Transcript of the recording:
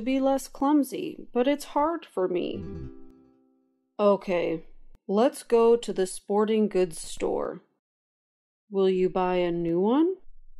be less clumsy, but it's hard for me. Okay, let's go to the sporting goods store. Will you buy a new one?